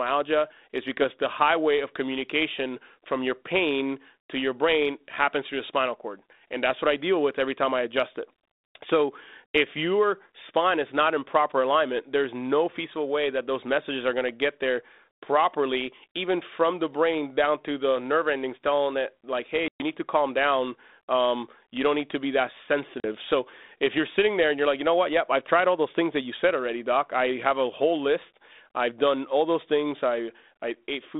fibromyalgia is because the highway of communication from your pain to your brain happens through the spinal cord. And that's what I deal with every time I adjust it. So if your spine is not in proper alignment, there's no feasible way that those messages are going to get there properly, even from the brain down to the nerve endings, telling it like, hey, need to calm down. Um, you don't need to be that sensitive. So if you're sitting there and you're like, you know what? Yep, I've tried all those things that you said already, doc. I have a whole list. I've done all those things. I I ate foods